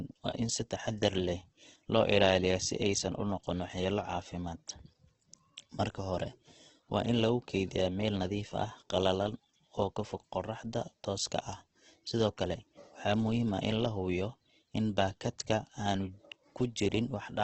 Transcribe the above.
waa in si taxadar leh loo ilaaliyo, si aay san unoqonin wax yaalo cafimaad, marka hore waan lagu keediya meel nadiif ah, qalalan oo kafog qoraxda tooska ah, sido kale waxaa muhiim ah in lahubiyo in baakadka aan kujirin wax